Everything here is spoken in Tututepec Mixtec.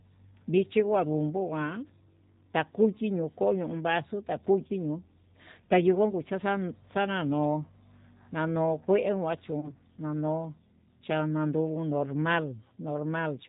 vichi ma'a ngugonga takuchi no kon yo'o vaso takuchi ño'o, tayenguo kukucha xana no nano kue kachí ndun nano'o chanda nduguu normal, normal